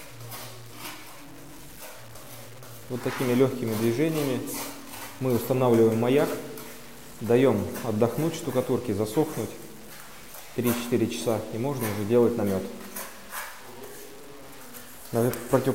Вот такими легкими движениями мы устанавливаем маяк, даем отдохнуть штукатурке, засохнуть 3-4 часа и можно уже делать намет. На